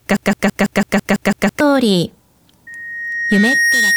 トーリー。夢ってだけ